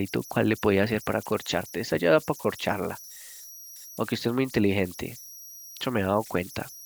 cuál le podía hacer para corcharte. Esta ya da para corcharla, aunque usted es muy inteligente. Eso me he dado cuenta.